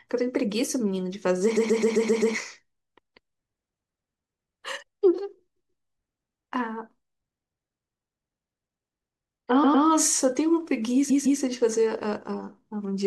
Porque eu tenho preguiça, menina, de fazer. Ah, nossa, eu tenho uma preguiça de fazer a, a, a